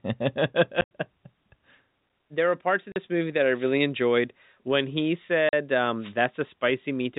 there were parts of this movie that I really enjoyed. When he said, um, "That's a spicy